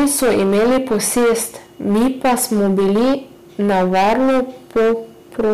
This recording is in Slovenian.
so imeli posest, mi pa smo bili nevarno po